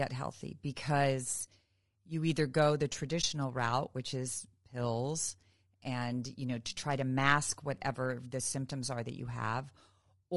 get healthy because you either go the traditional route, which is pills, and you know to try to mask whatever the symptoms are that you have